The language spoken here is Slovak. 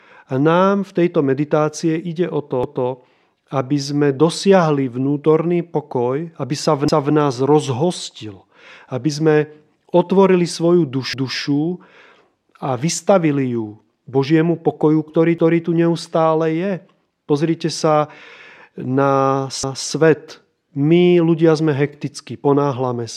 A nám v tejto meditácie ide o to, aby sme dosiahli vnútorný pokoj, aby sa v nás rozhostil, aby sme otvorili svoju dušu a vystavili ju Božiemu pokoju, ktorý tu neustále je. Pozrite sa na svet, my ľudia sme hektickí, ponáhlame